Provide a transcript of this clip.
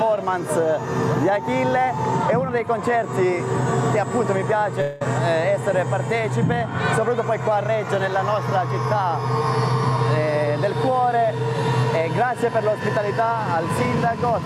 performance eh, di Achille e uno dei concerti che appunto mi piace eh, essere partecipe, soprattutto poi qua a Reggio nella nostra città eh, del cuore. E grazie per l'ospitalità al sindaco, a